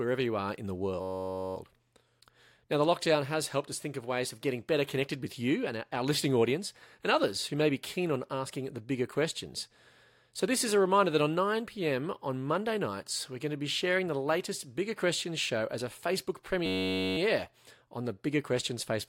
wherever you are in the world. Now, the lockdown has helped us think of ways of getting better connected with you and our listening audience and others who may be keen on asking the bigger questions. So, this is a reminder that on 9 pm on Monday nights, we're going to be sharing the latest Bigger Questions show as a Facebook premiere on the Bigger Questions Facebook